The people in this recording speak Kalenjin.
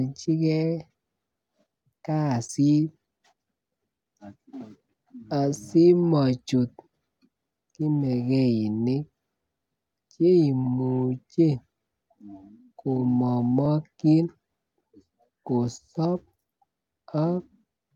kokiljigee kasit asimochut kimekeinik cheimuche komomokin kosob ak